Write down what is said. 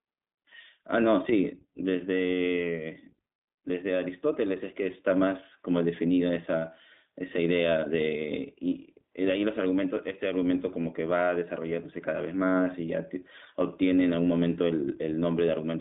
ah, no, sí, desde, desde Aristóteles es que está más como definida esa, esa idea de... Y, de ahí los argumentos, este argumento como que va desarrollándose cada vez más y ya ti- obtiene en algún momento el, el nombre de argumento